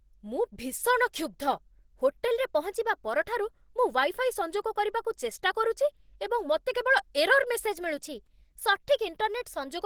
ମୁଁ ଭୀଷଣ କ୍ଷୁବ୍ଧ ! ହୋଟେଲରେ ପହଞ୍ଚିବା ପରଠାରୁ ମୁଁ ୱାଇଫାଇ ସଂଯୋଗ କରିବାକୁ ଚେଷ୍ଟା କରୁଛି, ଏବଂ ମୋତେ କେବଳ ଏରର୍ ମେସେଜ୍ ମିଳୁଛି। ସଠିକ୍ ଇଣ୍ଟର୍ନେଟ୍ ସଂଯୋଗ